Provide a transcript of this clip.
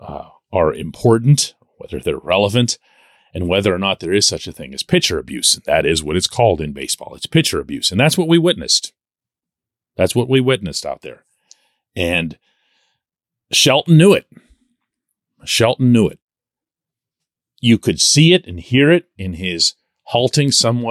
uh, are important, whether they're relevant, and whether or not there is such a thing as pitcher abuse. that is what it's called in baseball it's pitcher abuse. And that's what we witnessed. That's what we witnessed out there. And Shelton knew it. Shelton knew it. You could see it and hear it in his halting, somewhat